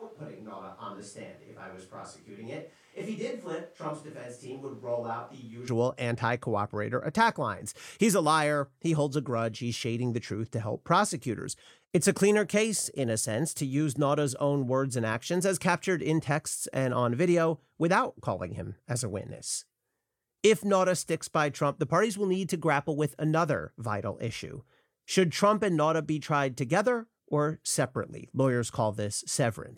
putting Nauta on the stand if I was prosecuting it. If he did flip, Trump's defense team would roll out the usual anti cooperator attack lines. He's a liar, he holds a grudge, he's shading the truth to help prosecutors. It's a cleaner case, in a sense, to use Nauta's own words and actions as captured in texts and on video without calling him as a witness. If Nauta sticks by Trump, the parties will need to grapple with another vital issue. Should Trump and Nauta be tried together or separately? Lawyers call this severance.